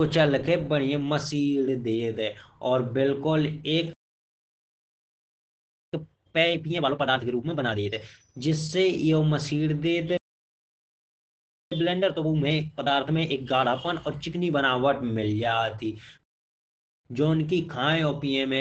कुचल के बढ़िया माशिद देत है। और बिलकुल एक पीये बाले पदार्थ के रूप में बना देत है। जिस्से यो माशिद देत है यो ब्लेंडर तो उमे पदार्थ में एक गाढ़ापन चिकनी बनावट मिल जात। ही जोन की खाये और पीये